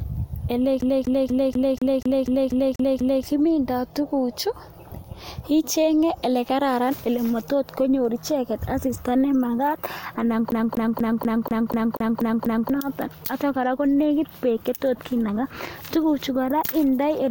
Ole kimindoi tuguchu ichenge ole kararan, ole matot konyor icheket asista nemakat anan noto, atyo kora, konekit beek che tot kinakaa, tuguchu kora indoi